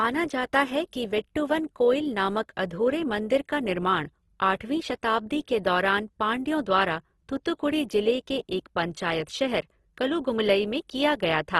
माना जाता है कि वेट्टुवन कोइल नामक अधूरे मंदिर का निर्माण आठवीं शताब्दी के दौरान पांड्यों द्वारा थूथुक्कुडी जिले के एक पंचायत शहर कलुगुमलई में किया गया